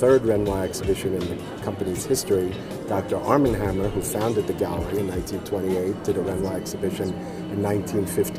third Renoir exhibition in the company's history. Dr. Armand Hammer, who founded the gallery in 1928, did a Renoir exhibition in 1959.